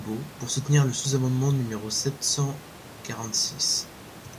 Rabault, pour soutenir le sous-amendement numéro sept cent quarante-six.